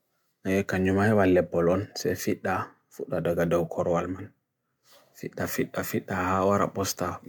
nye kanyumahewa lep polon se fida fuda da gadau korwal man fida fida fida ahora bosta